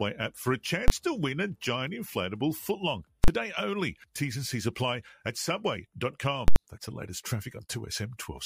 app for a chance to win a giant inflatable footlong today only. T's and C's apply at subway.com. That's the latest traffic on 2SM